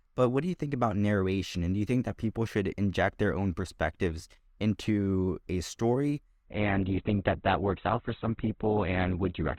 But what do you think about narration? And do you think that people should inject their own perspectives into a story? And do you think that that works out for some people? And would you